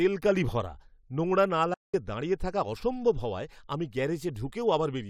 তেলকালি ভরা। নোংরা না দাঁড়িয়ে থাকা অসম্ভব হওয়ায়, আমি গ্যারেজে ঢুকেও আবার বেরিয়ে